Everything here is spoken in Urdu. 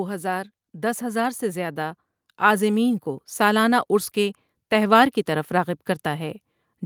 ہزار دس ہزار سے زیادہ عازمین کو سالانہ عرس کے تہوار کی طرف راغب کرتا ہے